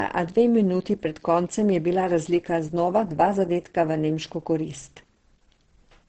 a dve minuti pred koncem je bila razlika znova dva zadetka v nemško korist.